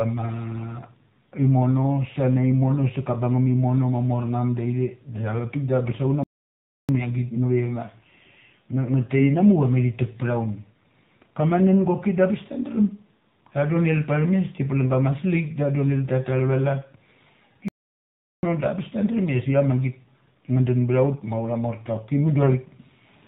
dama imono sarna imono seka bungngum imono ma morngum da ithe avaip da bes autah ia agit nga ve via nga, ngatek inamukia thi tek pth aun. Kama nun goki da ambes drem. Ta donel pathem mesthi plung gama slik da da tha donel tatu atha va lat. Ina mono da bes taorem ia sik amagit nga dun btha ut ma utha